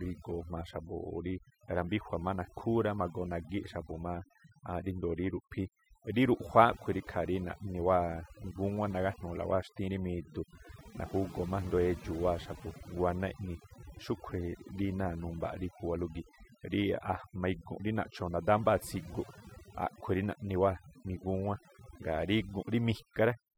ngrigo̱o̱ xa̱bu̱ o rí rambíjua̱ má nakhúú rá, magoo nagíꞌ xa̱bu̱ má ríndoo̱ rí ruꞌphíí. Rí ruaꞌjuáá a̱ꞌkhui̱ ríkhaa rí naꞌni wáa̱ migúwán, nagájnu̱u̱la wáa̱ xtíín rí mi̱du̱ najugoo má a̱jndo̱o edxuu wáa̱ xa̱bu̱ nguáná eꞌni. Xúꞌkhui̱i̱ rí ná̱a numbaaꞌ ríkhuwalú gii̱, rí ajma̱ igu̱nꞌ rí naꞌcho̱o̱ nadámbáa̱ tsiguꞌ, a̱ꞌkhui̱ rí naꞌni wáa̱ migúwán. Gaa̱ rí gu̱n rí mika rá